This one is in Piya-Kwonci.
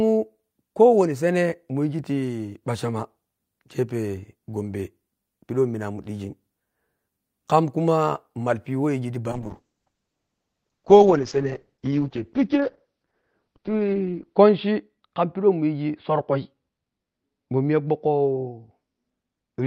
kowani sene muyiti bachama gepe gombe pidiwho minanuu ɗhigi kam kuma mai phiu whe yigi ti banbur kawoni sene yi wikkei pike ti kwanchi kam pidi whe mun yigi sor kwoi mɓɓo miya kukko